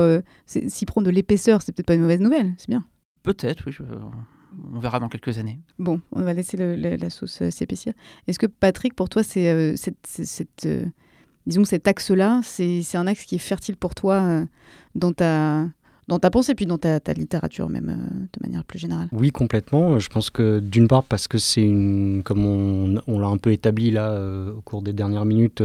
s'il prend de l'épaisseur C'est peut-être pas une mauvaise nouvelle, c'est bien. Peut-être, oui. Je on verra dans quelques années. Bon, on va laisser la sauce euh, s'épaissir. Est-ce que Patrick, pour toi, c'est euh, cette, euh, disons cet axe-là, c'est un axe qui est fertile pour toi dans ta dans ta pensée, puis dans ta, littérature même, de manière plus générale Oui, complètement. Je pense que d'une part parce que c'est une, comme on, on l'a un peu établi là au cours des dernières minutes,